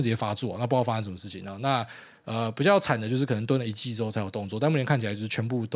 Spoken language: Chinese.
直接发作，那不知道发生什么事情。然那。呃，比较惨的就是可能蹲了一季之后才有动作，但目前看起来就是全部都